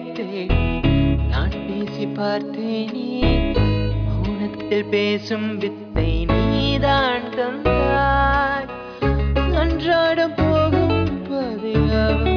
தேடி நான் பேசி பார்த்தேனே மௌனத்தில் பேசும் வித்தை நீதான் தந்த